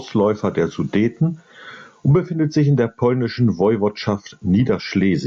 Ausläufer der Sudeten und befindet sich in der polnischen Woiwodschaft Niederschlesien.